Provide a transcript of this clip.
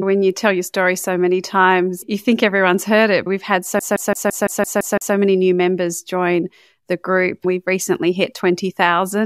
when you tell your story so many times, you think everyone's heard it. We've had so many new members join the group. We've recently hit 20,000,